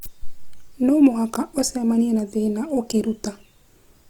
No mũhaka ũcemanie na thĩna ũkĩruta.